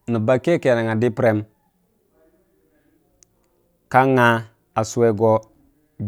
nəbba ke kerang a də pəre ka nga suwe go